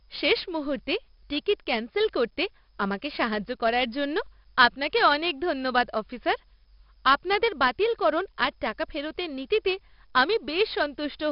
শেষ মুহূর্তে ticket cancel করতে আমাকে সাহায্য করার জন্য আপনাকে অনেক ধন্যবাদ, অফিসার; আপনাদের বাতিলকরণ আর টাকা ফেরতের নীতিতে আমি বেশ সন্তুষ্ট